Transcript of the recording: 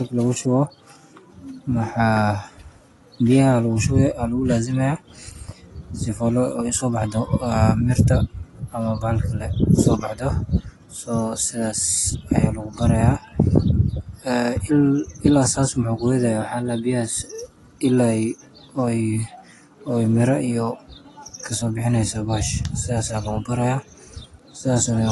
markii la shuubo maxaa biyuhu la wuxuu eey aad wuu la zimee ah si fuul loo isoo baxdo mirta ama baal kale soo baxdo soo sidaas ayeelu ku baraya ila saas an maxuu kuweyda aya xaal la biyaa ilaa ayy oo ayy oo ay mira iyo kasa bixanayso baash saacada ula baraya saacan aya